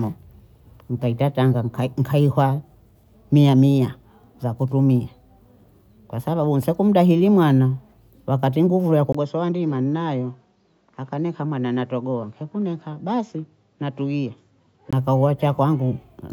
ntaita tanga nka- nkahiwa miamia za kutumia, kwa sababu sekumdahili mwana wakati nguvu ya kugosowa ndima ninayo hakanika mwana natogoa, kekuneka basi natuyia nakauwa cha kwangu